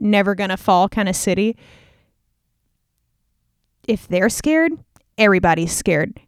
never gonna fall kind of city, if they're scared, everybody's scared.